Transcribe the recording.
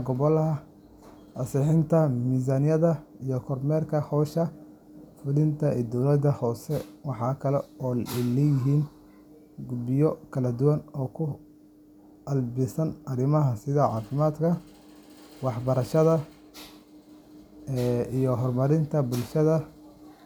gobolka, ansixinta miisaaniyadda, iyo kormeerka howsha fulinta ee dowladda hoose. Waxaa kale oo ay leeyihiin guddiyo kala duwan oo u qaabilsan arrimaha sida caafimaadka, waxbarashada, deegaanka, iyo horumarinta bulshada.